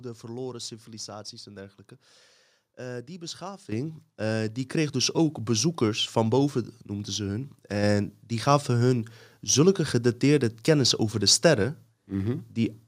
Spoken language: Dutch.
verloren civilisaties en dergelijke. Eh, die beschaving, die kreeg dus ook bezoekers van boven, noemden ze hun. En die gaven hun zulke gedateerde kennis over de sterren, mhm. die